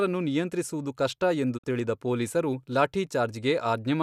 ನಿಯಂತ್ರಿಸುವುದು ಕಷ್ಟ ಎಂದು ತಿಳಿದ ಪೋಲೀಸರು ಲಾಠೀಛಾರ್ಜ್ ಗೆ ಆಜ್ಞೆ